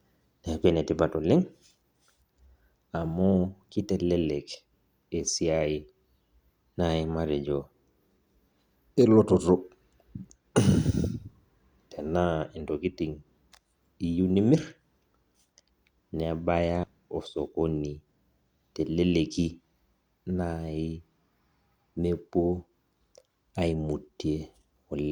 Neeku enetipat oleng, amu kitelelek esiai nai matejo elototo. Tenaa intokiting iyieu nimir, nebaya osokoni teleleki nai mepuo aimutie